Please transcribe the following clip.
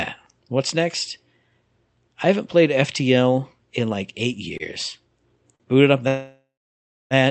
that. What's next? I haven't played FTL in like eight years. Booted up that,